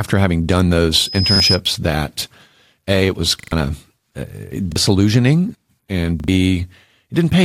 after having done those internships that A, it was kind of uh, disillusioning, and B, didn't pay